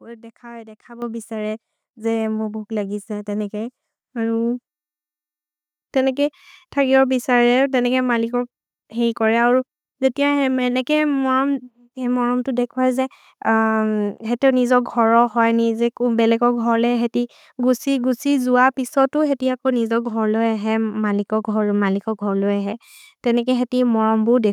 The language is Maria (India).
देख बो बिसरे, जेमो भुक् लकि स तेनिके। अ तेनिके थके बो बिसरे, तेनिके मलिकोनिक् हेइ कोरे। अ जेतिअ हेमे, नेके उमरोन्, हे उमरोन् तु देखो है जे, हेति जो निजो घोरो होइ नि, जे कुम्बेले को घोरे हेति गुसि, गुसि जुअ पिसोतु, हेति जको निजो घोर् लोए हे, मलिकोनिक् घोर् लोए हे, तेनिके हेति मो अम्बु